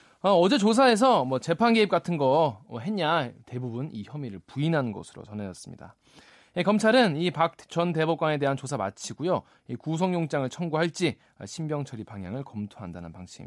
어, 어제 조사에서 뭐 재판 개입 같은 거 뭐 했냐 대부분 이 혐의를 부인한 것으로 전해졌습니다. 예, 검찰은 이 박 전 대법관에 대한 조사 마치고요. 구속영장을 청구할지 신병 처리 방향을 검토한다는 방침입니다.